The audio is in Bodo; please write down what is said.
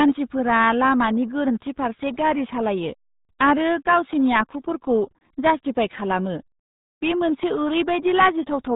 मानसिफोरा लामानि गोरोन्थि फारसे गारि सालायो आरो गावसिनि आखुफोरखौ जास्टिफाय खालामो, बे मोनसे ओरैबायदि लाजिथावथाव